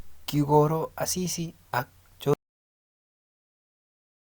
Kingoro Asisi ak